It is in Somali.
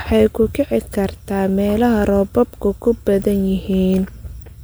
waxay ku kici kartaa meelaha roobabku ku badan yihiin.